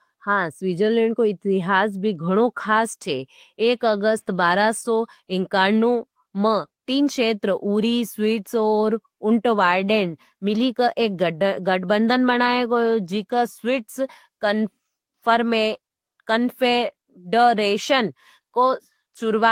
हाँ, स्वीजरलेंड को इतिहास भी घणो खास छे। एक अगस्त बारह सौ इंकार्णू मं तीन क्षेत्र, उरी, स्वीट्स और उन्ट वाइडेंड, मिलीक एक गठबंदन बनाये गयो, जीक स्वीट्स कन्फेडरेशन को चुर्वात